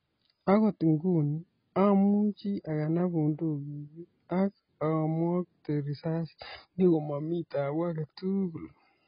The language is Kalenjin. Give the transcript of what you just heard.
Ogot nguni amuch aganab bundugit ak omwokte risasinik komomi taabut agetul